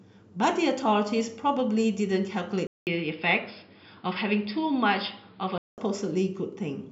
but the authorities probably didn't calculate the effects of having too much of a supposedly good thing